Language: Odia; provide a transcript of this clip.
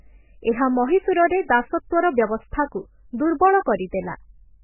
ଏହା ମହୀଶୂରରେ ଦାସତ୍ୱର ବ୍ୟବସ୍ଥାକୁ ଦୁର୍ବଳ କରିଦେଲା ।